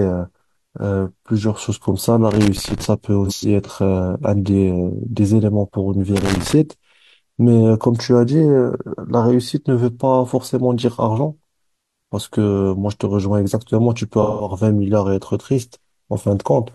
euh, euh, plusieurs choses comme ça. La réussite, ça peut aussi être euh, un des, euh, des éléments pour une vie réussite. Mais euh, comme tu as dit, euh, la réussite ne veut pas forcément dire argent. Parce que moi, je te rejoins exactement. Tu peux 20 milliards et être triste, en fin de compte.